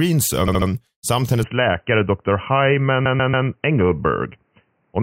Greenson samt hennes läkare Dr. Hyman Engelberg. Och